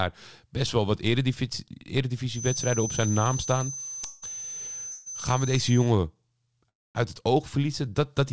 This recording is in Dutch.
best wel wat eredivisie, eredivisiewedstrijden op zijn naam staan. Gaan we deze jongen uit het oog verliezen? Dat, dat